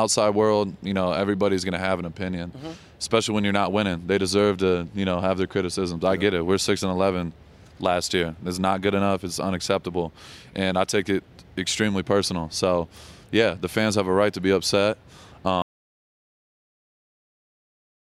outside world, you know, everybody's going to have an opinion, mm-hmm. especially when you're not winning. They deserve to, you know, have their criticisms. Yeah. I get it. We're six and eleven last year. It's not good enough. It's unacceptable, and I take it extremely personal. So, yeah, the fans have a right to be upset. Um, now.